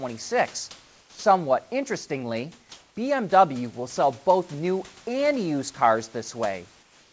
2026. Somewhat interestingly, BMW will sell both new and used cars this way.